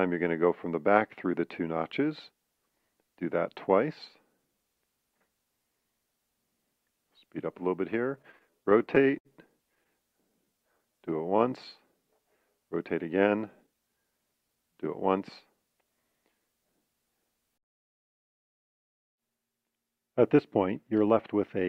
you're going to go from the back through the two notches. Do that twice. Speed up a little bit here. Rotate. Do it once. Rotate again. Do it once. At this point, you're left with a